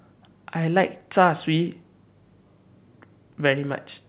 I like Char Siu very much